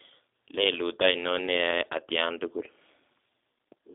lelut ainon neyoe atyan tugul